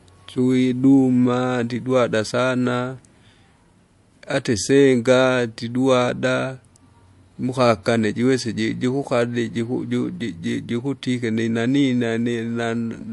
tuiduma ndidwada sana ata isenga tidwada, kukakane jiwesa ji- jikukadie jiku ju- ji- jikutike ninani nani nana nini